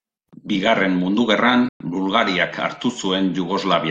Bigarren Mundu Gerran, Bulgariak hartu zuen Jugoslaviako